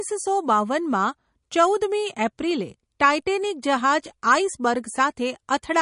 ઓગણીસસો બાવન માં ચૌદ મી એપ્રિલે ટાઇટેનિક જહાજ આઇસબર્ગ સાથે અથડાયુ.